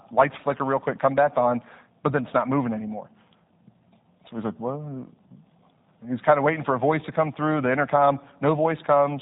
lights flicker real quick, come back on, but then it's not moving anymore. So he's like, what? He's kind of waiting for a voice to come through the intercom. No voice comes.